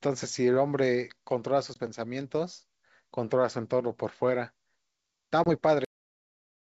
Entonces, si el hombre controla sus pensamientos, controla su entorno por fuera. Está muy padre.